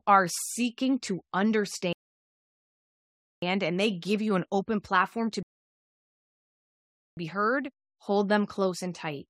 are seeking to understand and they give you an open platform to be heard, hold them close and tight